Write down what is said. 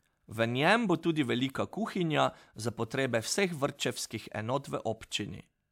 V njem bo tudi velika kuhinja za potrebe vseh vrtčevskih enot v občini.